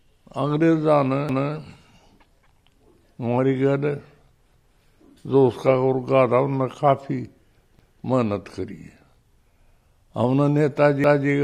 अंग्रेजा ने हमारी गए जो उसका का है उनने काफ़ी मेहनत करी है हमने नेताजी